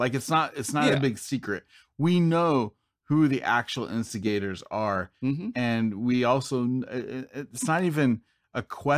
Like, it's not, it's not yeah. a big secret. We know who the actual instigators are. Mm-hmm. And we also, uh, uh, it's not even a